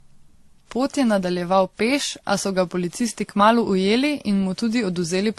Pot je nadaljeval peš, a so ga policisti kmalu ujeli in mu tudi odvzeli